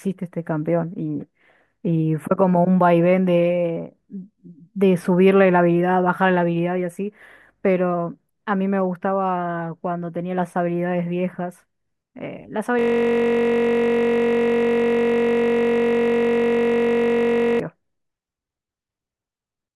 existe este campeón. Y, y fue como un vaivén de, de subirle la habilidad, bajarle la habilidad y así. Pero a mí me gustaba cuando tenía las habilidades viejas. Eh, las habilidades anterior.